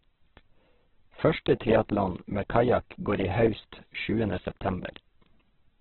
Første triatlon med kajakk går i haust, 7. september.